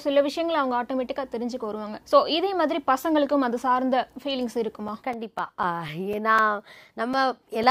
சில விஷயங்களை அவங்க ஆட்டோமேட்டிக்காக தெரிஞ்சுக்க வருவாங்க ஸோ இதே மாதிரி பசங்களுக்கும் அது சார்ந்த ஃபீலிங்ஸ் இருக்குமா கண்டிப்பாக ஏன்னா நம்ம